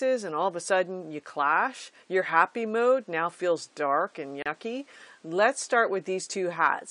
and all of a sudden you clash. Your happy mode now feels dark and yucky. Let's start with these two hats.